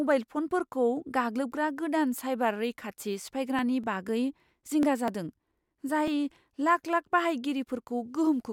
mobile फ'नफोरखौ गाग्लोबग्रा गोदान साइबार रैखाथि सिफायग्रानि बागै जिंगा जादों, जाय लाख लाख बाहायगिरिफोरखौ गोहोम